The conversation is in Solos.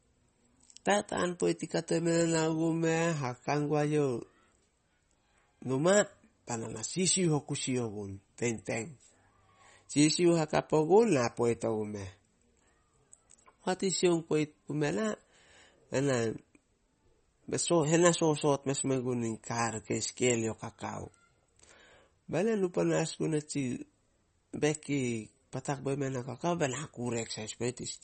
Tataan poit i kato i mena, nao gumeh, haka guae youh numa bae na na sisiuh o kusi ogun tein teng. Sisiuh hakap ogun, na poit ogumeh. Poat i sioung poit pume na, bae na henasosoot mes mengun in kar kei skel yo kakao. Be na nu panas gun atsi bek kei patak bo yana o kakao, be na hakurek sahis gue youh tin